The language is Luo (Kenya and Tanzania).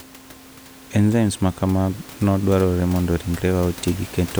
Enzyme ma kamano dwarore mondo ringrewa oti gi